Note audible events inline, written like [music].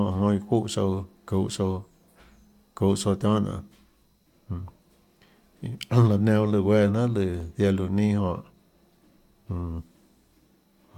jonhå iã çúhã tsouã çuhå tsouã çuhå tsouã tionhâ nonê [noise] laã nenã bahâ lùã guéâ jnanhà ziaã liónã neinâ jonhå jmm